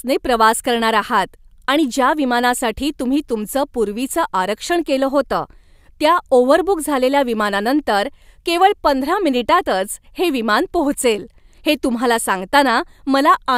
प्रवास करणार आहात आणि ज्या विमानासाठी तुम्ही तुमचं पूर्वीचं आरक्षण केलं होतं त्या ओव्हरबुक झालेल्या विमानानंतर केवळ पंधरा मिनिटांतच हे विमान पोहोचेल, हे तुम्हाला सांगताना मला